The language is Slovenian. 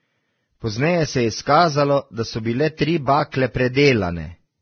Pozneje se je izkazalo, da so bile tri bakle predelane.